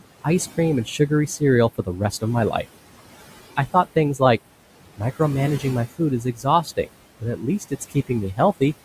ice cream and sugary cereal for the rest of my life. I thought things like, micromanaging my food is exhausting, but at least it's keeping me healthy.